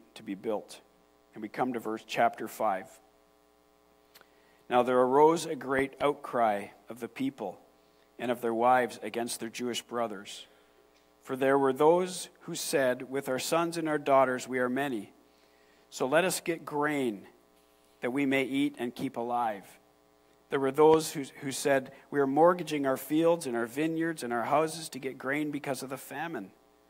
to be built. And we come to verse chapter 5. Now there arose a great outcry of the people and of their wives against their Jewish brothers. For there were those who said, With our sons and our daughters we are many, so let us get grain that we may eat and keep alive. There were those who, who said, We are mortgaging our fields and our vineyards and our houses to get grain because of the famine